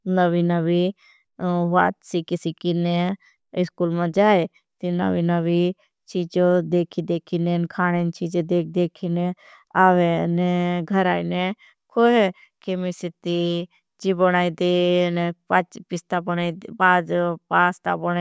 नवी नवी वाद सीखे सीखे ने स्कुल में जाए। ती नवी नवी चीज़ो देखी देखी ने खाने चीज़ो देखी देखी ने। आवे ने घर आवे ने खोई है ही खेमिसती ची बना इदे। पास्टा बना इदे